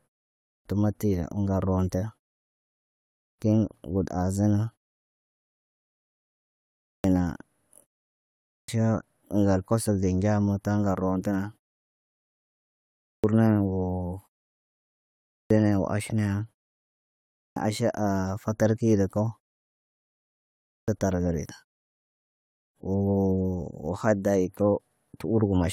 matəya ŋgar roon ta. Lakin got azəna, dena laaʃo ŋgal koso de nɟa muta ŋgal roon tə na. na woo ne wo aʃe na, aʃa aa fakar kida ko, tə tar garida. Woo khada yi ko, tə urgu